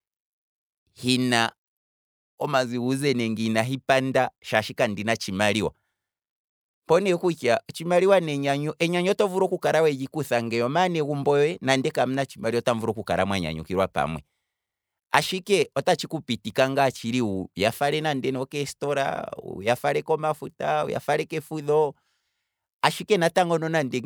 hina omaziguze nenge inahi panda shaashi kandina otshimaliwa, opo ne kutya, otshimaliwa nenyanyu, enyanyu oto vulu okukala weli kutha onga omaanegumbo yohe nande kamuna tshimaliwa otamu vulu oku kala mwa nyanyukilwa pamwe, ashike otatshi kupitika nga wuya fale nande okeesitola, wuya fale komafuta, wuya fale kefudho, ashike nonande